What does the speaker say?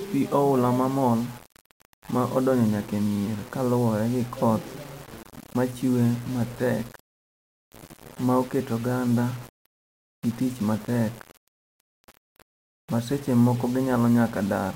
pi oula mamol ma odonjo nyaka e mier kaluwore gi koth machwe matek. Ma oketo oganda gi tich matek maseche moko gionyalo nyaka dar